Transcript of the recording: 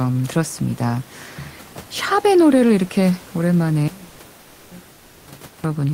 들었습니다. 샵의 노래를 이렇게 오랜만에 또 리메이크해서 들어보니까